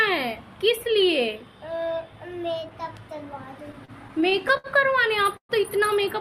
है किस लिए मेकअप करवाने आप तो इतना मेकअप